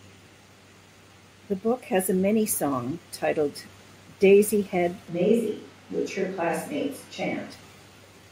The book has a mini-song titled "Daisy-Head Mayzie" which her classmates chant.